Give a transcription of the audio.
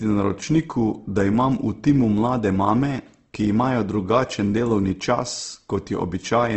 naročniku, da imam v timu mlade mame, ki imajo drugačen delovni čas, kot je običajen